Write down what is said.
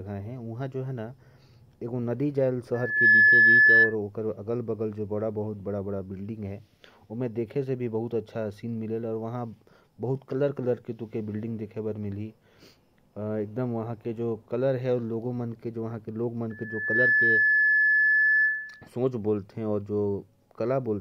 है। डेनमार्क शहर के बीचों-बीच एक नदी बहती है, और उसके दोनों तरफ बहुत सुंदर इमारतें हैं। वहां के लोग रंगों का बहुत सुंदर तरीके से इस्तेमाल करते हैं, जो उनके सोच और संस्कृति को दर्शाता है। यह